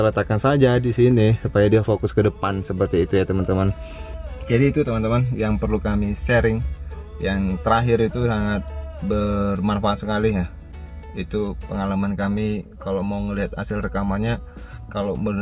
letakkan saja di sini supaya dia fokus ke depan seperti itu ya teman-teman jadi itu teman-teman yang perlu kami sharing yang terakhir itu sangat bermanfaat sekali ya itu pengalaman kami kalau mau ngelihat hasil rekamannya kalau benar